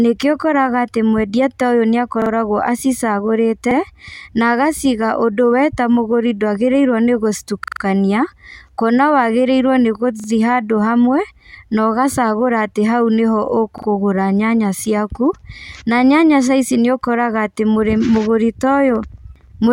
nĩkĩo ũkoraga atĩ mwendia ta ũyũ nĩakoragwo acicagũrĩte, na agaciga ũndũ we ta mũgũri ndwagĩrĩirwo nĩgũcitukania, kuona wagĩrĩirwo nĩgũthi handũ hamwe, na ũgacagũra atĩ hau nĩho ũkũgũra nyanya ciaku, na nyanya ta ici nĩũkoraga atĩ mũrĩmi mũgũri ta ũyũ